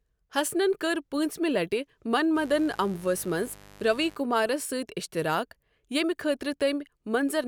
ہسنن کٔر پٲنژِمہِ لٹہِ من مدن امبوٗ ہس منز روی کُمارس سٕتۍ اشتراک ، ییمہِ خٲطرٕ تٔمۍ منظرنامہٕ